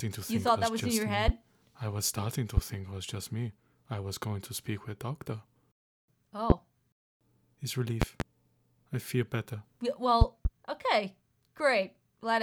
to think. You thought was that was in your me. head. I was starting to think it was just me. I was going to speak with doctor. Oh. It's relief. I feel better. well, okay, great. Glad